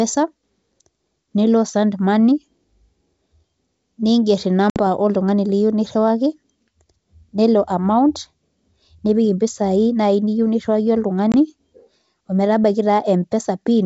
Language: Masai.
Mpesa nilo send money niingerr namba oltung'ani loyieu nirriwaki nelo amount nipik mpisaai naai niyieu nirriwaki oltung'ani ometabaiki taa Mpesa pin